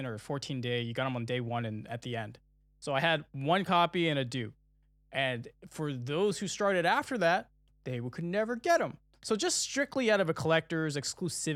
or 14 day. You got them on day one and at the end. So I had one copy and a dupe. And for those who started after that, they could never get them. So just strictly out of a collector's exclusivity